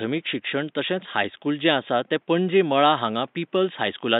प्राथमीक शिक्षण तशेंच हायस्कूल जें आसा तें पणजे मळा हांगा पिपल्स हायस्कूलांतल्यान